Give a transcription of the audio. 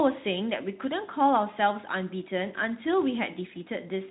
were saying that we couldn't call ourselves unbeaten until we had defeated this